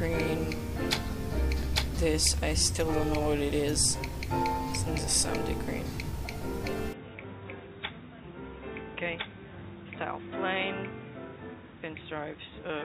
green. This I still don't know what it is. Since it's some green. Okay. Style plane pinstripes. Uh,